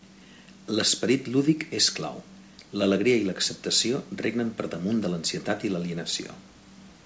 L'esperit lúdic és clau, l'alegria i l'acceptació regnen per damunt de l'ansietat i l'alienació.